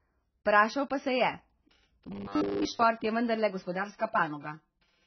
Vprašal pa se je: "Vrhunski šport je vendarle gospodarska panoga.